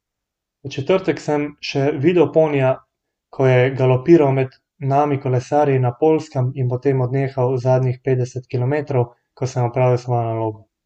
V četrtek sem še videl ponija, ko je galopiral med nami kolesarji na Poljskem, in potem odnehal zadnjih petdeset kilometrov, ko sem opravil svojo nalogo.